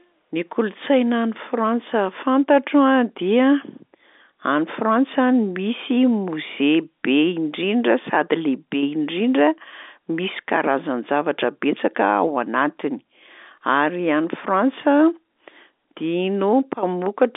Ny kolontsaina any Frantsa fantatro a dia any Frantsa no misy mozea be indrindra sady lehibe indrindra, misy karazan-javatra betsaka ao anatiny. Ary any Frantsa di- no mpamokatra